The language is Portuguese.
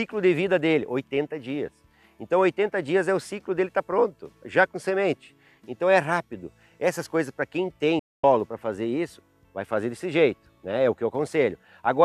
de vida dele, 80 dias. Então 80 dias é o ciclo dele tá pronto, já com semente. Então é rápido. Essas coisas para quem tem solo para fazer isso, vai fazer desse jeito né? É o que eu aconselho. Agora,